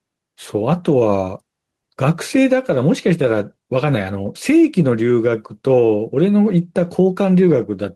そう、あとは、学生だからもしかしたらわかんない。あの、正規の留学と、俺の行った交換留学だ